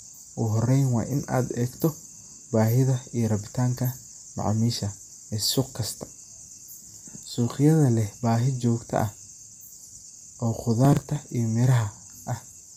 ogu horen waa in aad beerto baxriminta ew suq kasta, suqyaadani bahi jogto ah,